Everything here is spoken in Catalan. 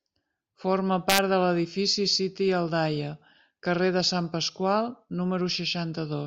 Forma part de l'edifici siti a Aldaia, carrer de Sant Pasqual, número seixanta-dos.